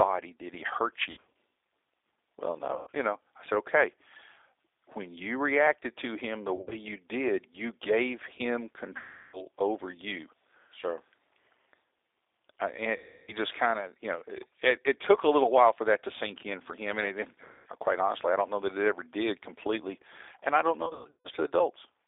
body? Did he hurt you? Well, no, you know. I said, Okay. When you reacted to him the way you did, you gave him control over you. Sure. Uh, and, just kind of, you know, it, it, took a little while for that to sink in for him. And, it, quite honestly, I don't know that it ever did completely. And I don't know that it does to adults.